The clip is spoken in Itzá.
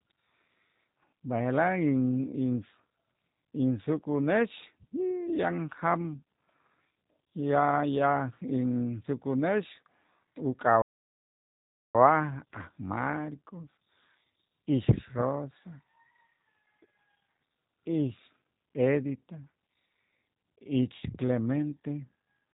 b'ajelaj in- insu insukunex yan jaab' ya ya insukunex uk'ab'a' Aj Marcos, Ix Rosa, ix Edita, Ich Clemente